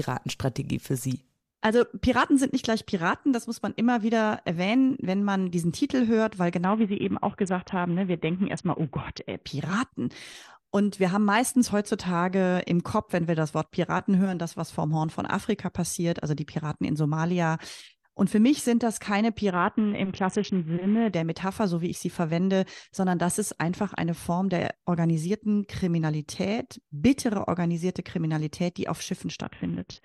Piratenstrategie für Sie? Also Piraten sind nicht gleich Piraten, das muss man immer wieder erwähnen, wenn man diesen Titel hört, weil genau wie Sie eben auch gesagt haben, ne, wir denken erstmal, oh Gott, ey, Piraten. Und wir haben meistens heutzutage im Kopf, wenn wir das Wort Piraten hören, das, was vom Horn von Afrika passiert, also die Piraten in Somalia. Und für mich sind das keine Piraten im klassischen Sinne der Metapher, so wie ich sie verwende, sondern das ist einfach eine Form der organisierten Kriminalität, bittere organisierte Kriminalität, die auf Schiffen stattfindet.